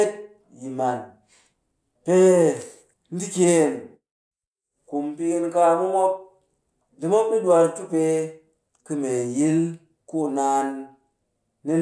met yi man. Pee ndi kyeen, kum pikinkaam mu mop, ndi mop ɗi ɗwar tu pee kɨ mee yil ku naan ni